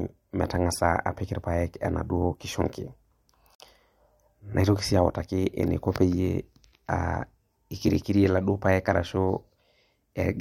metangasa apik irpaek enaduo kishungi ,naitoki si auttaki eniko tenikirikirie laduo paek egira